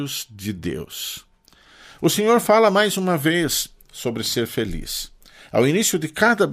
de Deus. O Senhor fala mais uma vez sobre ser feliz. Ao início de cada